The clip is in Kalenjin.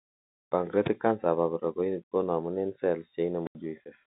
pancreatic cancer abakora konamunen cells cheinemu juices